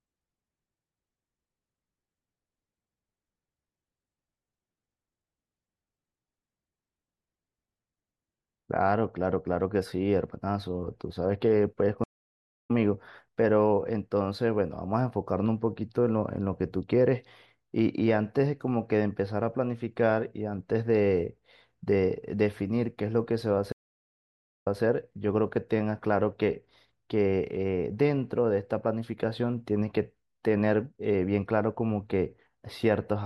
Claro, claro, claro que sí, hermanazo. Tú sabes que puedes contar conmigo, pero entonces, bueno, vamos a enfocarnos un poquito en lo, en lo que tú quieres y, y antes de como que de empezar a planificar y antes de, de definir qué es lo que se va a hacer, yo creo que tengas claro que, que eh, dentro de esta planificación tienes que tener eh, bien claro como que ciertos